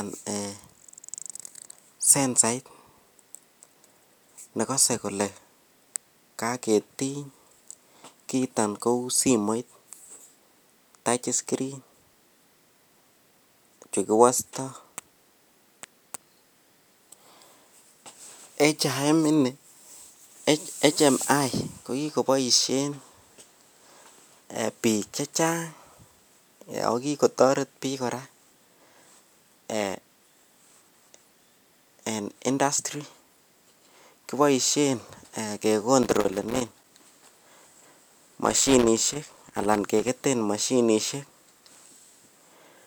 um sensait nekose kole koketiny, kiiton kou simoit touch screen chu kiwosto. HIM ini, HHMI kokiboisien biik chechang' ago kikotoret biik kora en industry. Kiboisien kekontrolenen moshinisiek ala keketen moshinisiek